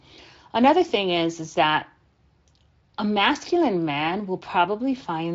Another thing is is that a masculine man will probably find